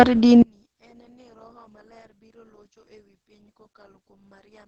din ni en ni roho maler biro locho e wi piny kokalo kuom Mariam